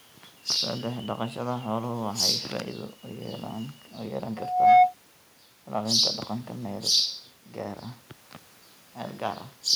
Saddex, dhaqashada xooluhu waxay faa'iido u yeelan kartaa ilaalinta dhaqanka meel gaar ah.